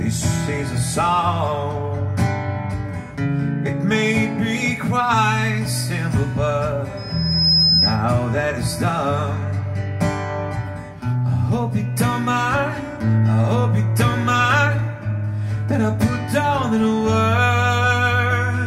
song. It may be quite simple, but now that it's done, I hope you don't mind. I hope you don't mind that I put down in words